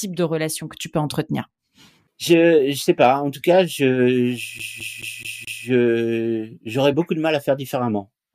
type de relation que tu peux entretenir. Je, ne sais pas. En tout cas, je, j'aurais beaucoup de mal à faire différemment